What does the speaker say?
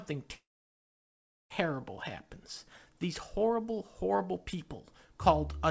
terrible happens. These horrible, horrible people called